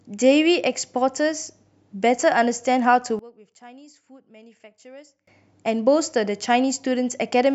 dairy exporters better understand how to work with Chinese food manufacturers and bolster the Chinese student's academic